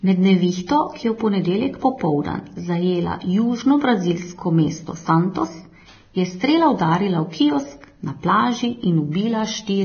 Med nevihto, ki je v ponedeljek popoldan zajela južno brazilsko mesto Santos, je strela udarila v kiosk na plaži in ubila štiri